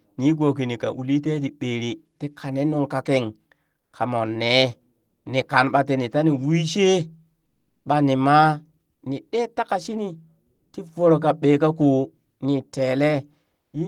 nigookini ka uli teen ti ɓeri tii kanee nuŋ kaakin ka mon nee ni kan ɓaa tini wishee ɓaa ni maa nii ɗee taka shini ti voro ka ɓee kako, nii tee le yin